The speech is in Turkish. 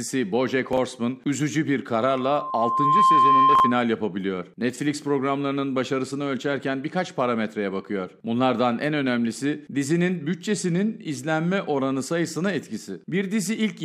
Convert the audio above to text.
dizisi BoJack Horseman üzücü bir kararla 6. sezonunda final yapabiliyor. Netflix programlarının başarısını ölçerken birkaç parametreye bakıyor. Bunlardan en önemlisi dizinin bütçesinin izlenme oranı sayısına etkisi. Bir dizi ilk